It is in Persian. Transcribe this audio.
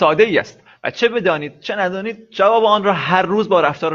سادهای است، و چه بدانید چه ندانید، جواب آن را هر روز با رفتارتان